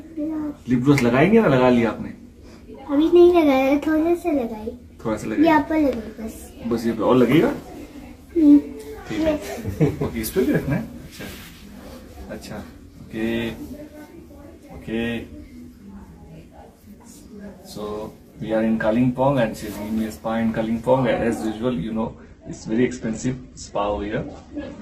Lip gloss लगाएंगे ना लगा लिया आपने अभी नहीं लगाया थोड़ा सा लगाई थोड़ा सा लगाई यहाँ पर लगे बस बस ये पे और लगेगा हम्म। ठीक है ओके इस पे भी रखना है अच्छा अच्छा okay we are in Kalimpong and she's giving me a spa in Kalimpong and as usual you know it's very expensive spa over here